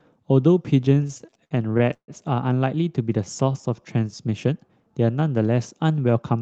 although pigeons and rats are unlikely to be the source of the transmission they are nonetheless unwelcome